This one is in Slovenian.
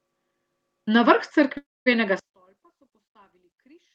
Na vrh cerkvenega stolpa so postavili križ z zlatim